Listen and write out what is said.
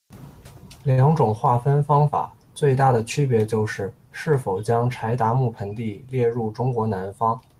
两种划分方法最大的区别就是是否将柴达木盆地列入中国南方。